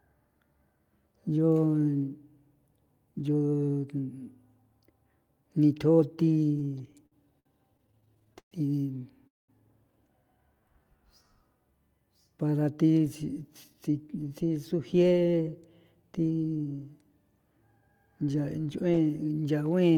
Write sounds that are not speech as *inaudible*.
Yon yu ni tjo thi *noise* thin para thi tsi tsi tsi tsujie thi nya nch'ue nya ue